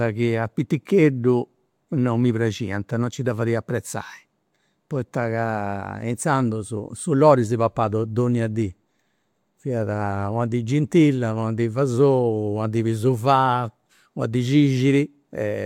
chi a piticheddu non mi praxiant, non nci dda fadia a dd'apprezai, poita ca inzandus su lori si papat donnia dì, fiat una dì gintilla, una dì fasou, una dì pisufà, una dì cixiri